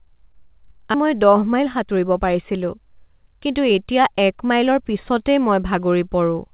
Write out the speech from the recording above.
মই দহ মাইল সাঁতুৰিব পাৰিছিলোঁ কিন্তু এতিয়া এক মাইলৰ পিছতে মই ভাগৰি পৰোঁ।